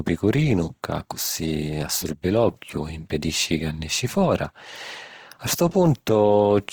picurinu, ca accussì assorbi l’ogghiu e impedisci ca nesci fora. A stu puntu,